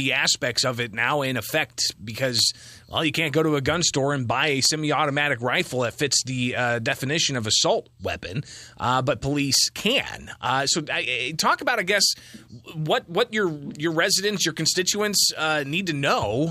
the aspects of it now in effect because well, you can't go to a gun store and buy a semi-automatic rifle that fits the uh, definition of assault weapon, uh, but police can. Uh, so, talk about, I guess, what what your your residents, your constituents need to know